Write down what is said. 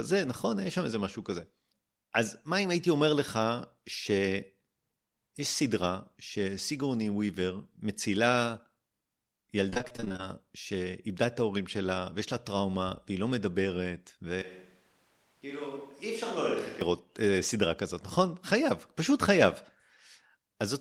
כזה, נכון? יש שם איזה משהו כזה. אז מה אם הייתי אומר לך שיש סדרה שסיגורני וויבר מצילה ילדה קטנה שאיבדה את ההורים שלה ויש לה טראומה והיא לא מדברת וכאילו אי אפשר לא ללכת לראות אה, סדרה כזאת נכון חייב פשוט חייב. אז זאת